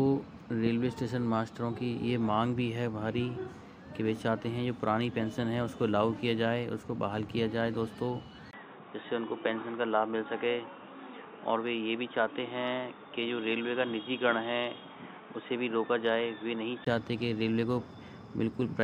दोस्तों railway station मास्टरों की ये मांग भी है भारी कि वे चाहते हैं जो पुरानी पेंशन है उसको लागू किया जाए उसको बहाल किया जाए दोस्तों जिससे उनको पेंशन का लाभ मिल सके और वे ये भी चाहते हैं कि जो रेलवे का निजीकरण है उसे भी रोका जाए वे नहीं चाहते कि रेलवे को बिल्कुल